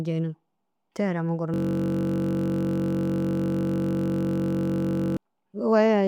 jeyindiŋa. Tee re amma gur Kowoya